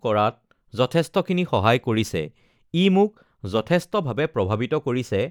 কৰাত যথেষ্টখিনি সহায় কৰিছে ই মোক যথেষ্টভাৱে প্ৰভাৱিত কৰিছে